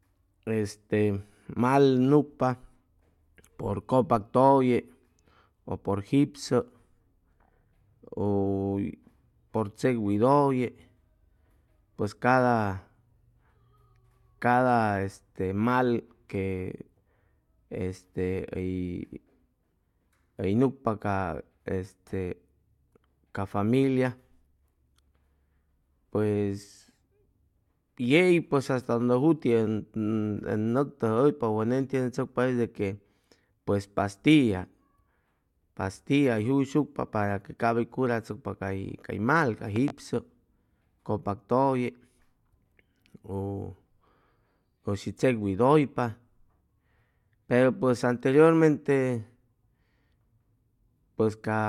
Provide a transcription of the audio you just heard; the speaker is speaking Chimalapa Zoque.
este mal nucpa por copak tʉlle ʉ por jipsʉ u por chec widʉye pues cada cada este mal que este hʉy hʉy nucpa ca este ca familia pues yei pues hasta donde juti ʉn nʉctʉjʉhʉypa u ʉn entiendechʉcpa es de que pues pastilla hʉy juyshucpa para que cap hʉy curachʉcsucpa cay cay mal cay jipsʉ cʉpak tʉlle u u shi chec widʉypa pero pues anteriormente pues ca